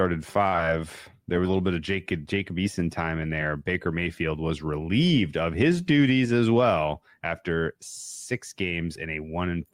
started five. There was little bit of Jacob Jacob Eason time in there. Baker Mayfield was relieved of his duties as well after six games and a one and